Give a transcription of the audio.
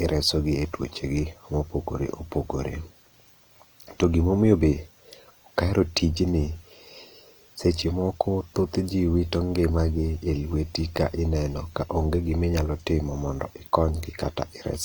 iresogi e tuochegi mopogore opogore. To gimomiyo be ok ahero tijni, seche moko thoth ji wito ngimagi e lweti ka ineno kaonge giminyalo timo mondo ikonygi kata ires